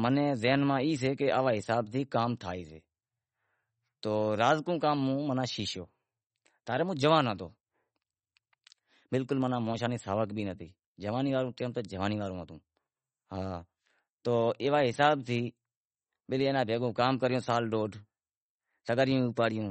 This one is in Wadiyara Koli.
منیں ذہن میں ای سے کہ ایوے حساب سیں کام تھائیسے تو رازکو کام موں شیکھیو، بلکل ہوں جوان ہتو موشاں ری ساوک بھی ناں ہتی، جوانی رو ٹیم تو جوانی رو ہتو، تو ایوا حساب تھی بیلی کام کریو سال ڈیڈہ تغاریوں اپاڑیوں،